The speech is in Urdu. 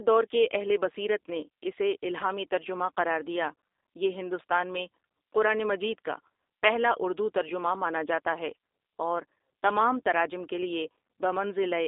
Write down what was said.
دور کے اہل بصیرت نے اسے الہامی ترجمہ قرار دیا یہ ہندوستان میں قران مجید کا پہلا اردو ترجمہ مانا جاتا ہے اور تمام تراجم کیلیے بمنزلہ